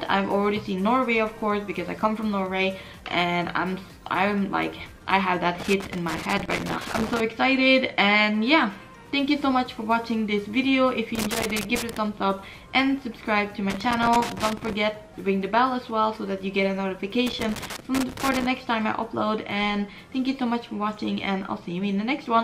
I've already seen Norway of course because I come from Norway and I'm I'm like I have that hit in my head right now. I'm so excited and yeah Thank you so much for watching this video. If you enjoyed it, give it a thumbs up and subscribe to my channel. Don't forget to ring the bell as well so that you get a notification from, for the next time I upload. And thank you so much for watching and I'll see you in the next one.